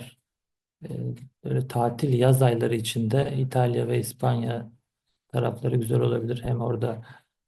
E, böyle tatil yaz ayları içinde İtalya ve İspanya tarafları güzel olabilir. Hem orada